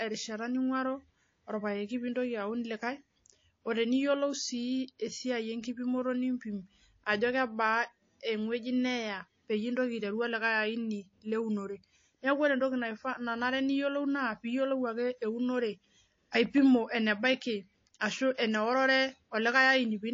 erishata ning'uaro orpayeki pintoki aun likae oteniyiolou sii esiai enkipimoto nimpim ajo kebaa eng'ueji neya peyie intoki aiteru olikae aini leunore niaku ore entoki naifaa nanare niyiolou naa piyiolou ake eunore aipimo enebaiki ashu eneorore olikae aini